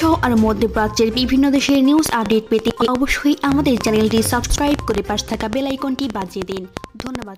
সহ আর মধ্যপ্রাচ্যের বিভিন্ন দেশের নিউজ আপডেট পেতে অবশ্যই আমাদের চ্যানেলটি সাবস্ক্রাইব করে পাশ থাকা বেলাইকনটি বাজিয়ে দিন ধন্যবাদ